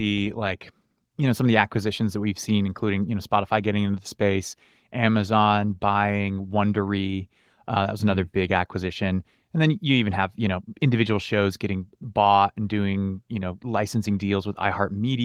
see like you know some of the acquisitions that we've seen including you know Spotify getting into the space, Amazon buying Wondery, uh, that was another big acquisition. And then you even have, you know, individual shows getting bought and doing, you know, licensing deals with iHeartMedia